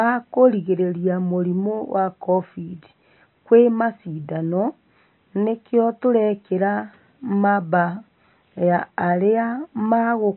kũgirĩria mũrimu wa covid kwĩ mashidano nĩkĩo tũrekera mamba ya arĩa